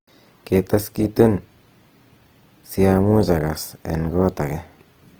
ketes kiten si smuch agas en koot age